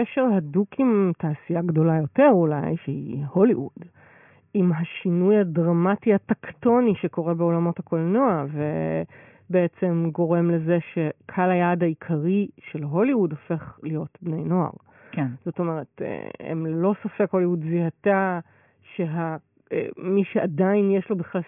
קשר הדוק עם תעשייה גדולה יותר אולי, שהיא הוליווד. עם השינוי הדרמטי הטקטוני שקורה בעולמות הקולנוע, ובעצם גורם לזה שקהל היעד העיקרי של הוליווד הופך להיות בני נוער. כן. זאת אומרת, אה, הם ללא ספק הוליווד זיהתה שה... אה, מי שעדיין יש לו בכלל